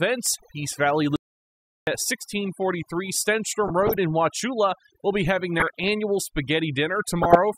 events, Peace Valley at 1643 Stenstrom Road in Wauchula, will be having their annual spaghetti dinner tomorrow